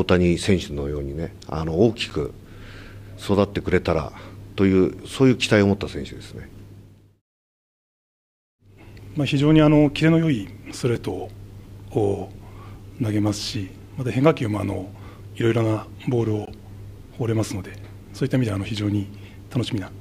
谷選手のようにねあの大きく育ってくれたらというそういう期待を持った選手ですね。まあ、非常にあのキレの良いストレートを投げますしまた変化球もあのいろいろなボールを放れますのでそういった意味であの非常に楽しみな